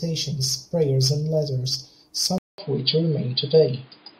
recitations, prayers and letters, some of which remain today.